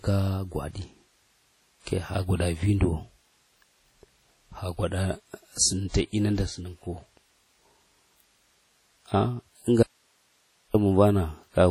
ka gwaɗi, kegh ha gwaɗa vindu wo, ha gwaɗa sənentat nunda sənənku a' iya muŋ vana kaha